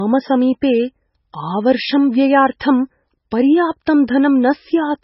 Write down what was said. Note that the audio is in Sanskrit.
मम समीपे आवर्षं व्ययार्थं पर्याप्तं धनं न स्यात्।